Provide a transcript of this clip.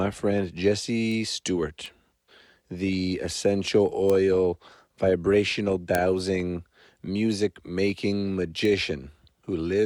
my friend Jesse Stewart, the essential oil, vibrational dowsing, music making magician who